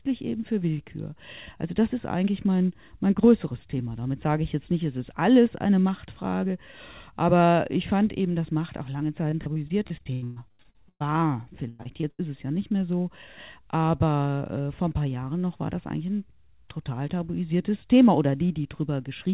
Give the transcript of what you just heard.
eben für Willkür. Also das ist eigentlich mein, mein größeres Thema. Damit sage ich jetzt nicht, es ist alles eine Machtfrage, aber ich fand eben, dass Macht auch lange Zeit ein tabuisiertes Thema war vielleicht. Jetzt ist es ja nicht mehr so, aber äh, vor ein paar Jahren noch war das eigentlich ein total tabuisiertes Thema oder die, die drüber geschrieben